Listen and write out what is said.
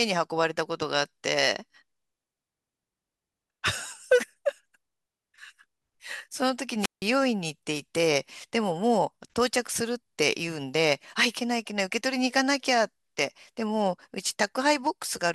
に運ばれたことがあって、その時美容院に行っていて、でももう到着するって言うんで、あ、いけないいけない、受け取りに行かなきゃって、でもうち宅配ボックスがあ